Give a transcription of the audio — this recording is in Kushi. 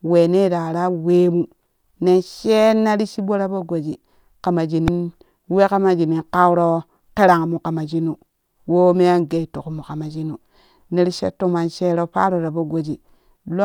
wene rara wemu nen shenma ti chiɓono ta poo goji ƙama shinan we ƙama shinin kauro kerangmu kama shiru wo me angei tukmu kamashinu neri sha tomon sheroo paroo ta poo goji